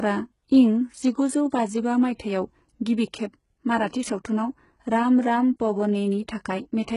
इं जिगुजौ बाजिबा माइथायाव गिबिखेब मराठी सावथुनआव राम राम पवनेनि थाखाय मेथाइ